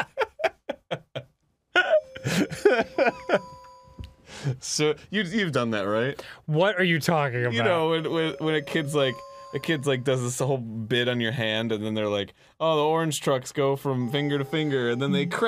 so you you've done that, right? What are you talking about? You know, when when, when a kid's like, a kid's like does this whole bit on your hand and then they're like oh the orange trucks go from finger to finger and then they mm-hmm.